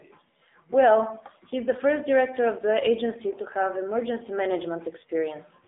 Well, he is the first director of the agency to have emergency-management experience.